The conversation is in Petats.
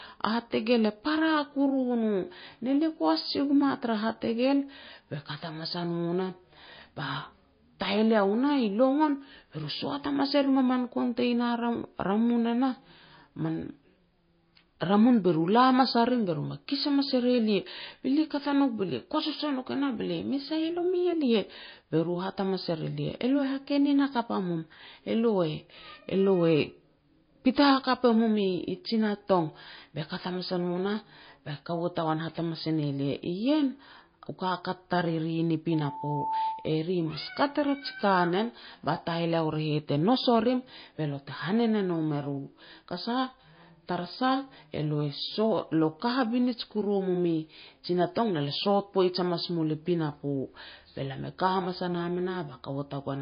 a hategel e para koru no, ne lia kuas si gum a tara hategel. Kat hamas a no nah, ba taheleau nah i longon be soat hamas e rim a min konteina na ramun e nah, man ramun, be ru e la hamas a rim me kis hamas e re lia. Be lia kat a nouk be lia kosos o nouk e nah, be lia, "Me sei e romi e lia", be ru hat hamas er elia, "E lo e hakenin hakap a mum, elo e-elo e pita hakap e mum i tsina tong. Be kat hamas a no nah be kaua tagoan e hat hamas e ne lia nah, "Ien u kakat tariri ni pinapo. E ri mas kat er ji kanen, ba taheleau re heh te nous o rim, be lo te hanen e nom eru, ka sah tara sah elo lo ka habinij kuru mum i tsina tong ne le sot poij hamas mul i pinapo. Be lam e ka hamas a nam e nah, ba kaua tagoan